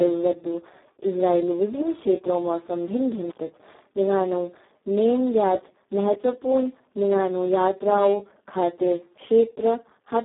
जरुरत दु इस्राएल ऊ विभिन्न क्षेत्रों मौसम भिन्न भिन्न तच, निगानु नेम ज्ञयाच महत्वपूर्ण निंगानु यात्राऊ खातिर क्षेत्र